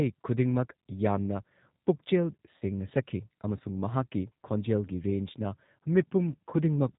ꯈꯨꯗꯤꯡꯃꯛ ꯌꯥꯝꯅ ꯄꯨꯛꯆꯦꯜ ꯁꯦꯡꯅ ꯁꯛꯈꯤ ꯑꯃꯁꯨꯡ ꯃꯍꯥꯛꯀꯤ ꯈꯣꯟꯖꯦꯜꯒꯤ ꯔꯦꯟꯖꯅ ꯃꯤꯄꯨꯝ ꯈꯨꯗꯤꯡꯃꯛꯄꯨ